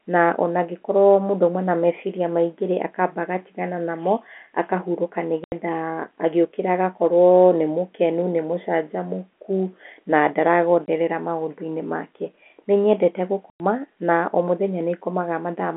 na ona angĩkorwo mũndũ auma na meciria maingĩ-rĩ, akamba agatigana namo, akahurũka nĩ getha agĩũkĩra agakorwo nĩ mũkenu, nĩ mũcanjamũku na ndaragonderera maũndũ-inĩ make. Nĩ nyendete gũkoma na o mũthenya nĩngomaga mathaa